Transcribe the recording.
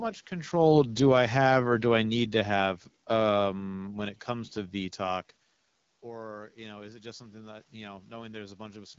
much control do I have, or do I need to have, um, when it comes to VTOC? Or you know, is it just something that you know, knowing there's a bunch of